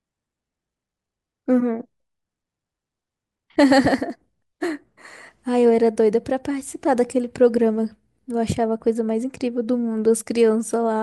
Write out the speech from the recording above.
Uhum. Ai, eu era doida pra participar daquele programa. Eu achava a coisa mais incrível do mundo, as crianças lá,